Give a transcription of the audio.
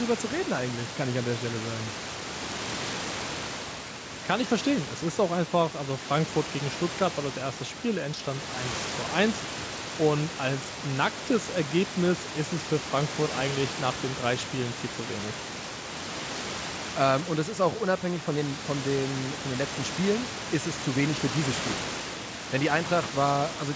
drüber zu reden eigentlich, kann ich an der Stelle sagen. Kann ich verstehen. Es ist auch einfach, also Frankfurt gegen Stuttgart war das erste Spiel, Endstand 1 zu 1. Und als nacktes Ergebnis ist es für Frankfurt eigentlich nach den drei Spielen viel zu wenig. Ähm, und es ist auch unabhängig von den, von, den, von den letzten Spielen, ist es zu wenig für dieses Spiel. Denn die Eintracht war, also